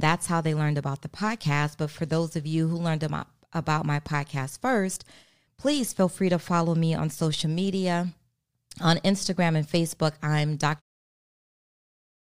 that's how they learned about the podcast. But for those of you who learned about, about my podcast first, please feel free to follow me on social media. On Instagram and Facebook, I'm Dr. Delvena. The doctor is